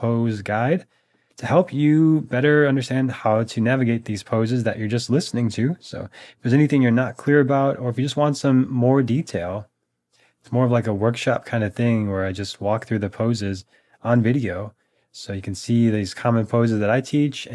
pose guide to help you better understand how to navigate these poses that you're just listening to. So if there's anything you're not clear about, or if you just want some more detail, it's more of like a workshop kind of thing where I just walk through the poses on video. So you can see these common poses that I teach